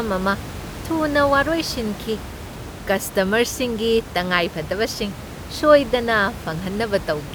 ꯑꯃ ꯊꯨꯅ ꯋꯥꯔꯣꯏꯁꯤꯟꯈꯤ, ꯀꯁꯇꯃꯔꯁꯤꯡꯒꯤ ꯇꯉꯥꯏꯐꯗꯕꯁꯤꯡ ꯁꯣꯏꯗꯅ ꯐꯪꯍꯟꯅꯕ ꯇꯧꯈꯤ꯫